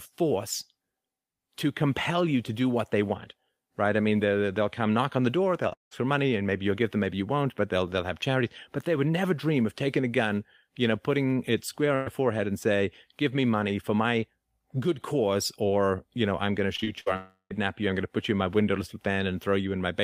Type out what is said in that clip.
force to compel you to do what they want right? I mean, they'll, they'll come knock on the door, they'll for money, and maybe you'll give them, maybe you won't, but they'll they'll have charities. But they would never dream of taking a gun, you know, putting it square on your forehead and say, "Give me money for my good cause," or you know, I'm going to shoot you, or I'm kidnap you, I'm going to put you in my windowless van and throw you in my